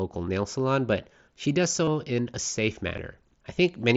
local nail salon, but she does so in a safe manner. I think many